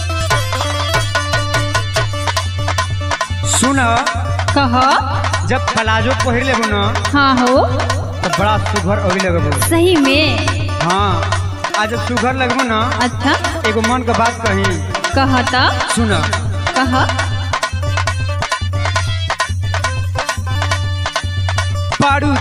कहा जब प्लाजो पहन लेबो ना हाँ हो तो बड़ा सुघर अभी लगबो सही में हाँ आज सुघर लगबो ना अच्छा एगो मन का बात कही कहा था सुना कहा पारू